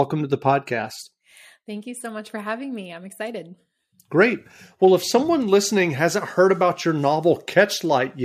welcome to the podcast. Thank you so much for having me. I'm excited. Great. Well, if someone listening hasn't heard about your novel Catchlight